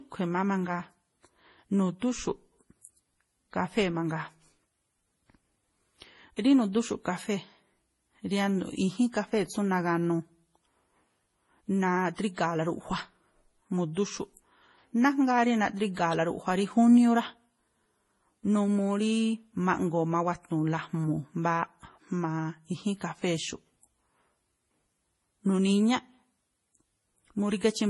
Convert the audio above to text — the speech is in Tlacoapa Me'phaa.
xúꞌkhui̱ má mangaa, nu̱dúxu̱ꞌ kafée̱ mangaa, rí nu̱dúxu̱ꞌ kafée̱, i̱jín kafée̱ tsú naganuu, naꞌdríga̱a̱la ruꞌjua mu̱dúxu̱ꞌ. Nájngáá rí naꞌdríga̱a̱la ruꞌjua rí júniú rá, numuu rí ma̱ꞌngo̱o̱ mawatu̱u̱nla a̱jmu̱u̱ mbaaꞌ jma̱a i̱jín kafée̱xu̱ꞌ. Nu̱ni̱ iñáꞌ, mú rígá